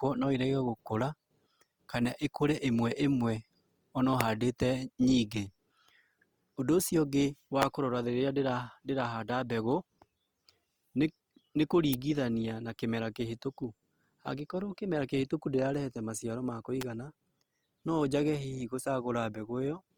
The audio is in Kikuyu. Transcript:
no ĩrege gũkũra, kana ĩkũre ĩmwe ĩmwe ona ũhandĩte nyingĩ. Ũndũ ũcio ũngĩ wa kũrora rĩrĩa ndĩrahanda mbegũ nĩ kũringithania na kĩmera kĩhĩtũku ha ngĩkoragwo kĩmera kĩhĩtũku gĩtirarehete maciaro ma kũigana no njage hihi gũcagũra mbegũ ĩyo